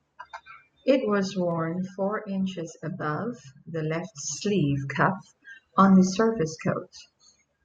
It was worn four inches above the left sleeve cuff on the service coat.